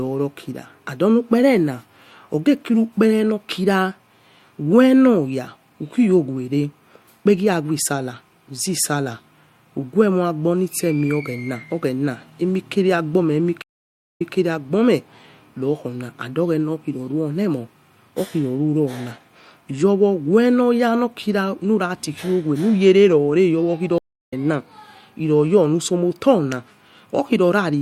rorokirs and oram teperens oge kinakpene no leirawenoya ukhiovene urpegie awe sailla azisalla ugueijo agboni seh mioghens ogaena emikere wa gbome rokhong and oghena okiro ruoniemo okirongrong yowo wero ya nokira narati kiouese nuyererode wenoghena kiroyony sormotong okhiro